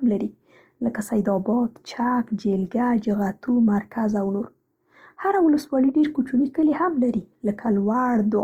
لري، لکه سید آباد، چک، جېلګه، جغتو، مرکز او نور. هره ولسوالي ډېر کوچني کلي هم لري، لکه لوړ،